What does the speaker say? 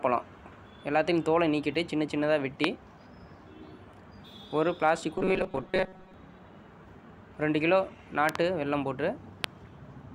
வாழைப்பழம் எல்லாத்தையும் தோலை நீக்கிட்டு சின்ன சின்னதாக வெட்டி ஒரு பிளாஸ்டிக் குடுவையில் போட்டு ரெண்டு கிலோ நாட்டு வெல்லம் போட்டு